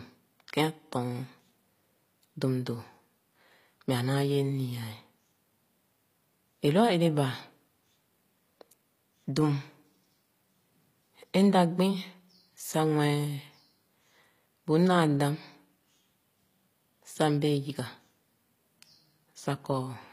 kēn ā tɔɔn dum doo meh naa ye nia’e. Ē lō’a ere baa, dum é mdaghi sah mue bu mdaa dam sah m’bēē yiga sah kɔ